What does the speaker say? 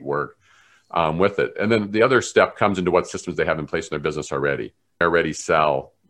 work um, with it. And then the other step comes into what systems they have in place in their business already. already sell?